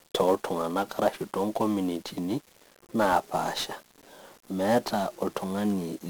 toltung'anak arashu tonkominitini napaasha. Meeta oltung'ani